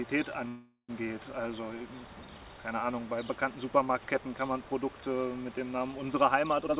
angeht. Also, keine Ahnung, bei bekannten Supermarktketten kann man Produkte mit dem Namen Unsere Heimat oder so